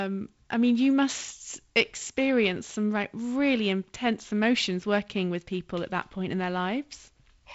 Um, I mean, you must experience some right, really intense emotions working with people at that point in their lives.